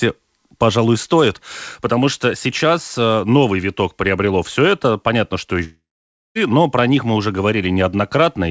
пожалуй, стоит, потому что сейчас э, новый виток приобрело все это. Понятно, что но про них мы уже говорили неоднократно,